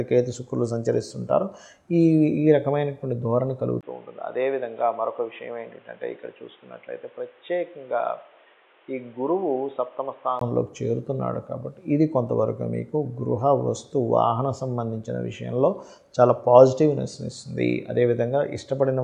కేతు శుక్రులు సంచరిస్తుంటారో ఈ ఈ రకమైనటువంటి ధోరణి కలుగుతూ ఉంటుంది అదేవిధంగా మరొక విషయం ఏంటంటే ఇక్కడ చూసుకున్నట్లయితే ప్రత్యేకంగా ఈ గురువు సప్తమ స్థానంలోకి చేరుతున్నాడు కాబట్టి ఇది కొంతవరకు మీకు గృహ వస్తు వాహన సంబంధించిన విషయంలో చాలా పాజిటివ్నెస్ ఇస్తుంది అదేవిధంగా ఇష్టపడిన